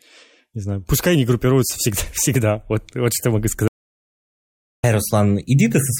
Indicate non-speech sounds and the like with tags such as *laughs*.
не знаю, пускай не группируются всегда, *laughs* всегда. Вот, вот что могу сказать Ай, Руслан, иди ты со